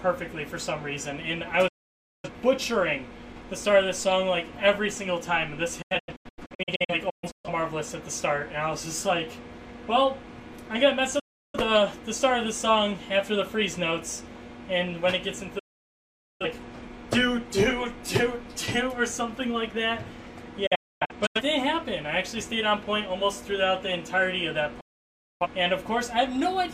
perfectly for some reason, and I was butchering the start of this song like every single time. And this had me getting like almost all marvelous at the start, and I was just like, well, i got to mess the, the start of the song after the freeze notes, and when it gets into like do do do do or something like that, yeah, but it didn't happen. I actually stayed on point almost throughout the entirety of that And of course, I have no